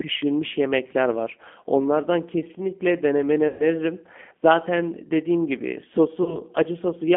Pişirilmiş yemekler var. Onlardan kesinlikle denemeni öneririm. Zaten dediğim gibi sosu acı sosu ya